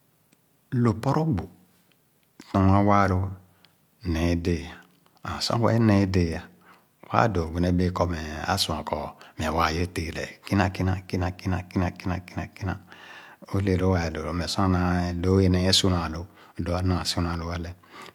Lo pɔrɔ gbo tɔɔn a'waa lõõ, neh ye dèè and sor waa neh dèè ã, waa dõõ gbene be͂e͂ kɔ meh a'sua kɔ meh waa ye le͂e͂ra e͂. Kina kura, kina kina, kina, kina, kina, kina; o'le lo͂o͂ do͂o͂ wo͂ mmeh sor a'nae, lo͂o͂ ye nae su na lo͂o͂, lo'a naa su na lo͂o͂ alɛ.